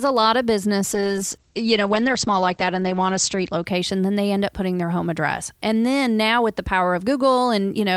a lot of businesses you know, when they're small like that and they want a street location, then they end up putting their home address. And then now with the power of Google and, you know,